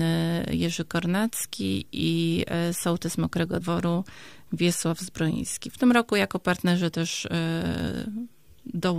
gminy Jerzy Kornacki i e, sołtys Mokrego Dworu Wiesław Zbroiński. W tym roku jako partnerzy też e,